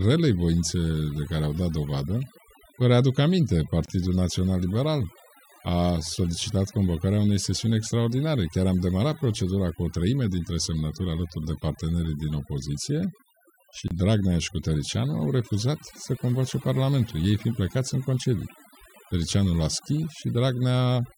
relei voințe de care au dat dovadă. Vă readuc aminte, Partidul Național Liberal a solicitat convocarea unei sesiuni extraordinare. Chiar am demarat procedura cu o treime dintre semnături alături de partenerii din opoziție și Dragnea și cu Tăricianu au refuzat să convoace Parlamentul, ei fiind plecați în concedii. Tăricianu la schi și Dragnea